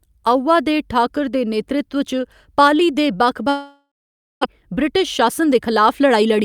आउवा दे ठाकुर दे नेतृत्व च पाली दे बक्ख ब्रिटिश शासन दे खलाफ लड़ाई लड़ी।